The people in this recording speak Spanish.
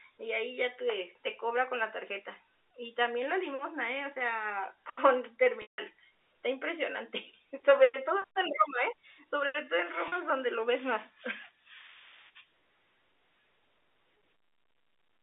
y ahí ya te, te cobra con la tarjeta. Y también la limosna, ¿eh? O sea, con terminal. Está impresionante. Sobre todo en Roma, ¿eh? Sobre todo en Roma es donde lo ves más.